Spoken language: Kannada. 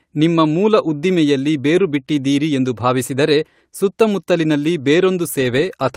ನಿಮ್ಮ ಮೂಲ ಉದ್ದಿಮೆಯಲ್ಲಿ ಬೇರು ಬಿಟ್ಟಿದ್ದಿರಿ ಎಂದು ಭಾವಿಸಿದರೆ, ಸುತ್ತಮುತ್ತಲಿನಲ್ಲಿ ಬೇರೊಂದು ಸೇವೆ